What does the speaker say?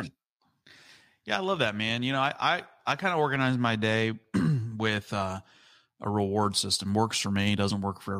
Yeah, I love that, man. You know, I I, I kind of organize my day with uh, a reward system. Works for me, doesn't work for